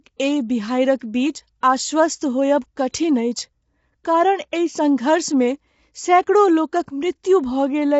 एहि बिहारिक बीच आश्वस्त होयब कठिन अछि, कारण एहि सङ्घर्षमे सैकड़ो लोकक मृत्यु भऽ गेल